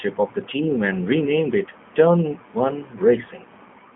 of the team and renamed it Turn One Racing.